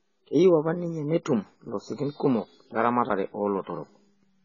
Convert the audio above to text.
Keyieu apa ninye netum losekin kumok leramatare oo lotorok